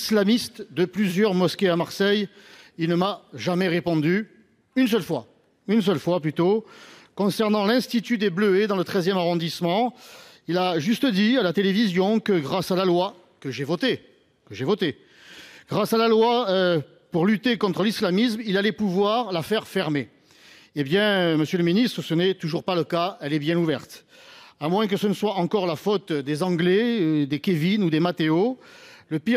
islamiste de plusieurs mosquées à Marseille. Il ne m'a jamais répondu une seule fois, une seule fois plutôt concernant l'institut des Bleuets dans le 13e arrondissement. Il a juste dit à la télévision que grâce à la loi que j'ai votée, que j'ai votée, grâce à la loi euh, pour lutter contre l'islamisme, il allait pouvoir la faire fermer. Eh bien, Monsieur le Ministre, ce n'est toujours pas le cas. Elle est bien ouverte à moins que ce ne soit encore la faute des Anglais, euh, des Kevin ou des Matteo. Le pire